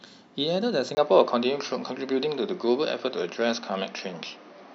IT added that Singapore will continue from contributing to the global effort to address climate change